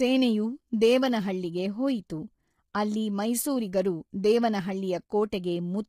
ಸೇನೆಯು ದೇವನಹಳ್ಳಿಗೆ ಹೋಯಿತು, ಅಲ್ಲಿ ಮೈಸೂರಿಗರು ದೇವನಹಳ್ಳಿಯ ಕೋಟೆಗೆ